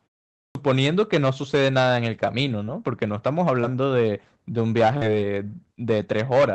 suponiendo que no sucede nada en el camino, ¿no? Porque no estamos hablando de, de un viaje de, de tres horas,